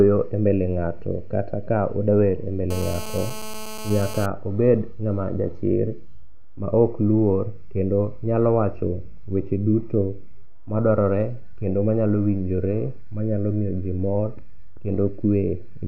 e mbele ng'ato kata ka odawer e mbele ng'ato, nyaka obed ng'ama jachir ma ok lwor kendo nyalo wacho weche duto madwarore kendo manyalo winjore, manyalo miyo ji mor kendo kwe e